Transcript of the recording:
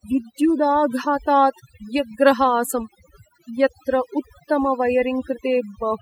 विद्युदाघातात् व्यग्रः आसं, यत्र उत्तमवयरिङ्ग् कृते बहु